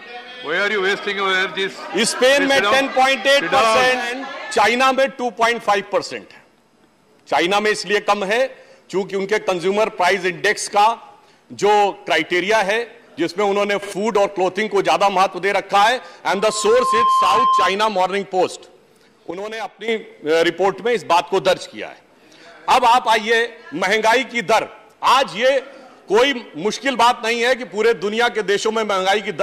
Why are you wasting your energies? Spain में 10.8 percent China में 2.5 percent है China में इसलिए कम है क्योंकि उनके कंज्यूमर प्राइस इंडेक्स का जो क्राइटेरिया है जिसमें उन्होंने फूड और क्लोथिंग को ज्यादा महत्व दे रखा है and the source is South China Morning Post उन्होंने अपनी रिपोर्ट में इस बात को दर्ज किया है अब आप आइए महंगाई की दर आज ये कोई मुश्किल बात नहीं है कि पूरे दुनिया के देशों में महंगाई की